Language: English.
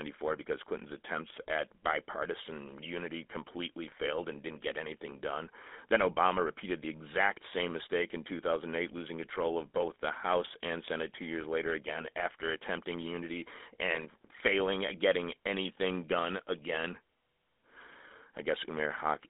because Clinton's attempts at bipartisan unity completely failed and didn't get anything done. Then Obama repeated the exact same mistake in 2008, losing control of both the House and Senate two years later again after attempting unity and failing at getting anything done again. I guess Umair Haque